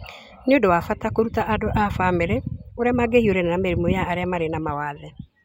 Nĩ ũndũ wa bata kũruta andũ a bamĩrĩ ũrĩa mangĩhiũrania na mĩrimũ ya arĩa marĩ na mawathe